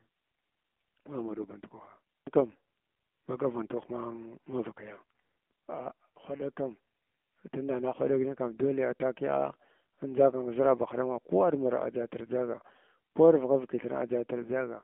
ma maraw band kwaha ƙam ɓagar band kwah mang man vakaya a hwaɗag kam tunda na hwadag nin kam dole takiya andʒagan kʒarabahar ma ko armura adʒatir dʒaga ko arvaka vakithirng adʒatr dʒaga